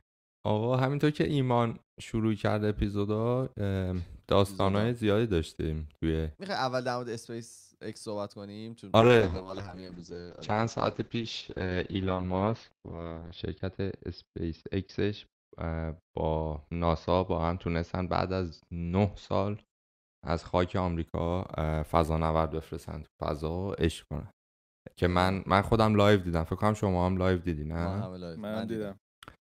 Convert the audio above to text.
آقا همینطور که ایمان شروع کرد اپیزودا داستانهای زیادی داشتیم توی میخوای اول در مورد اسپیس اکس صحبت کنیم چون آره. مال همین آره. چند ساعت پیش ایلان ماسک و شرکت اسپیس اکسش با ناسا با هم تونستن بعد از نه سال از خاک آمریکا فضانورد بفرستن تو فضا و عشق کنن که من من خودم لایو دیدم فکر کنم شما هم لایو دیدی نه من, دیدم.